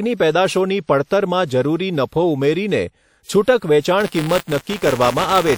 પેદાશોની પડતરમાં જરૂરી નફો ઉમેરીને છૂટક વેચાણ કિંમત નક્કી કરવામાં આવે